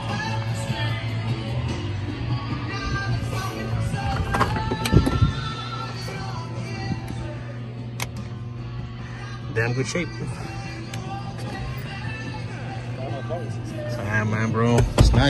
damn good shape. Alright, man, bro. It's